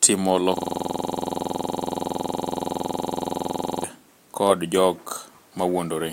Timo lokruok kod jok mawuondore